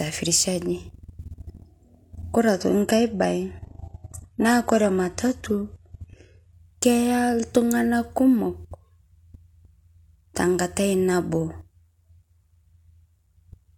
kusafirishaji. Kore aitokii nkaai bayi naa kore matatu keeya ltung'ana kumook ta nkaatai naboo.